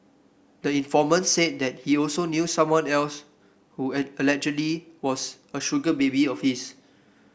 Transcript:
the informant said that he also knew someone else who allegedly was a sugar baby of his